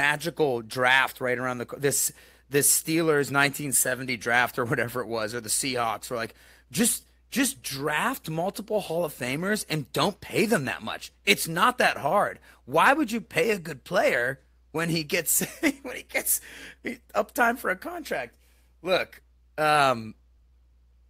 magical draft right around the this this Steelers 1970 draft or whatever it was, or the Seahawks were like, just just draft multiple Hall of Famers and don't pay them that much. It's not that hard. Why would you pay a good player when he gets when he gets up time for a contract? Look, um,